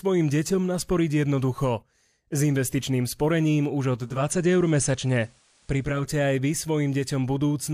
svojim deťom nasporiť jednoducho. S investičným sporením už od 20 eur mesačne. Pripravte aj vy svojim deťom budúcnosť,